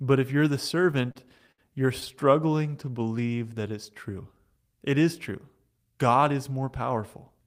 But if you're the servant, you're struggling to believe that it's true. It is true. God is more powerful.